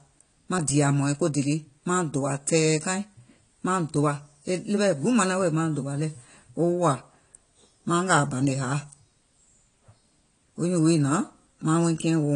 maŋ dììyà hmɔ̀ɔ̀ɛŋ ko dìlìi mauŋ dòwà tɛ̀ɛ̀ kaiŋ, mauŋ dòwà, mauŋ dòwà ɗewe kiiɛ̀ gbiŋ manaŋ mauŋ dòwà lɛ, mauŋ ngàà bànè hàa, wo nyùùŋ wii hnàŋ mauŋ wuŋ kiɛ̀ŋ wo